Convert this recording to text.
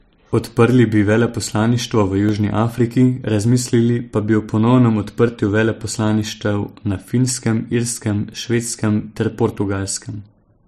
Odprli bi veleposlaništvo v Južni Afriki, razmislili pa bi o ponovnem odprtju veleposlaništev na Finskem, Irskem, Švedskem ter Portugalskem.